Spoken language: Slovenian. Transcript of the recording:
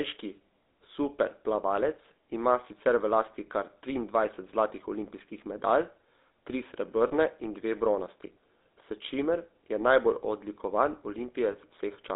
Ameriški superplavalec ima sicer v lasti kar triindvajset zlatih olimpijskih medalj, tri srebrne in dve bronasti, s čimer je najbolj odlikovan olimpijec vseh